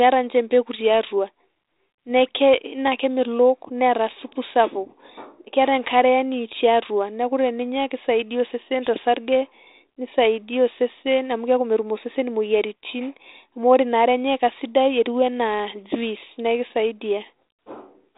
meeta nche empeku tiatua. Naa kemelok neeta supu sapuk. Keeta enkare yani tiatua. Neeku teninya, kisaidia osesen tosarge, nisaidia osesen amu keeku metum osesen imoyiaritin, amu ore inaarenye kadidai, etiu enaa juice ,neeku kisaidia.